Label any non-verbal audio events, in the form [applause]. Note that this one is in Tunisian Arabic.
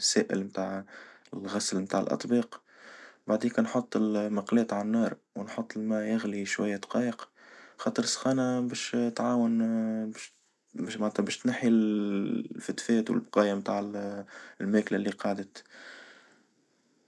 سائل نتاع الغسل نتاع الأطباق، بعديك نحط المقلاة ع النار ونحط الما يغلي شوية دقايق، خاطر السخانة باش [hesitation] تعاون [hesitation] باش معنتها باش تنحي الفتفات والبقايا متاع الماكلة اللي قعدت.